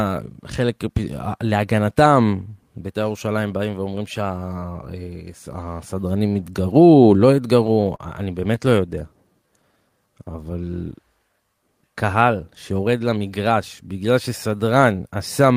חלק, להגנתם, בית"ר ירושלים באים ואומרים שהסדרנים אה, התגרו, לא התגרו, אני באמת לא יודע. אבל קהל שיורד למגרש בגלל שסדרן עשה